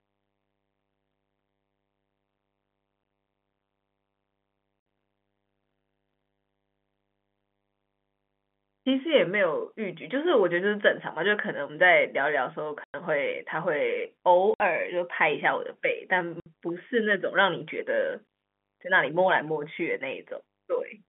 其实也没有预局，就是我觉得就是正常嘛，就可能我们在聊一聊的时候，可能会他会偶尔就拍一下我的背，但不是那种让你觉得在那里摸来摸去的那一种。对